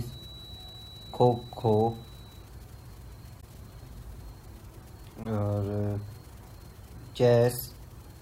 खो -खो, पकड़म-पकड़ाई, basketball, football,